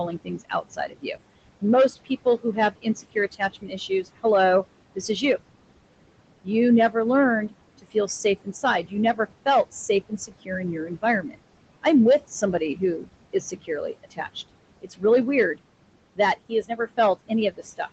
things outside of you. Most people who have insecure attachment issues, hello, this is you. You never learned to feel safe inside. You never felt safe and secure in your environment. I'm with somebody who is securely attached. It's really weird that he has never felt any of this stuff.